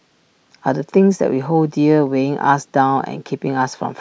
are the things that we hold dear weighing us down and keeping us from